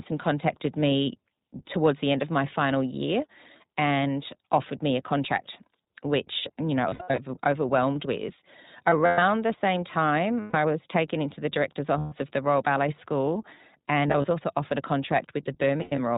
and contacted me towards the end of my final year and offered me a contract which you know I was over, overwhelmed with. Around the same time, I was taken into the director's office of the Royal Ballet School, and I was also offered a contract with the Birmingham Royal